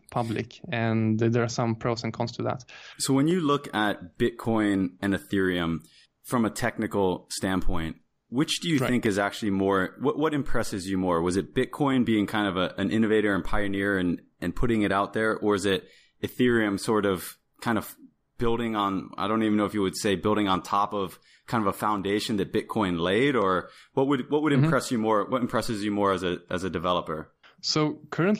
public, and there are some pros and cons to that. So when you look at Bitcoin and Ethereum from a technical standpoint, which do you right. think is actually more? What what impresses you more? Was it Bitcoin being kind of a, an innovator and pioneer and and putting it out there, or is it Ethereum sort of kind of building on, I don't even know if you would say building on top of kind of a foundation that Bitcoin laid or what would, what would mm-hmm. impress you more? What impresses you more as a, as a developer? So currently